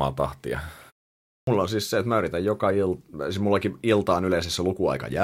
tahtia. Mulla on siis se, että mä yritän joka ilta, siis mullakin iltaan yleensä se lukuaika jää